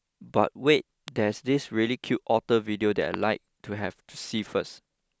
but wait there's this really cute otter video that like to have to see first